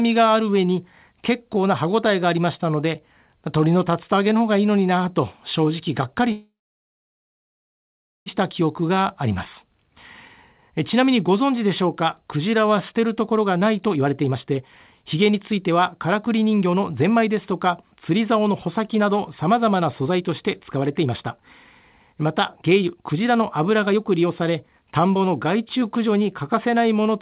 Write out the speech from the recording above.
みがある上に結構な歯ごたえがありましたので、鳥の竜田揚げの方がいいのになぁと正直がっかりした記憶があります。ちなみにご存知でしょうか、クジラは捨てるところがないと言われていまして、ヒゲについてはからくり人形のゼンマイですとか、釣り竿の穂先など様々な素材として使われていました。また、鯨油、クジラの油がよく利用され、田んぼの害虫駆除に欠かせないもの